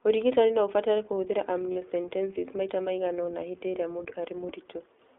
Ũrigitani no ũbatare kũhũthĩra amniocentesis maita maigana ũna hĩndĩ ĩrĩa mũndũ arĩ mũritũ.